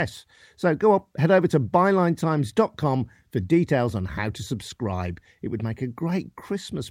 So go up, head over to bylinetimes.com for details on how to subscribe. It would make a great Christmas